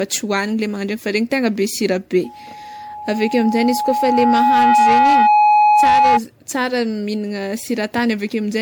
tsy hoagniny le magnandregny fa regny tegna be sira be, aveke aminjegny, izy kôfa le mahandro regny igny, tsara tsara mihignagna sira tany aveke aminjegny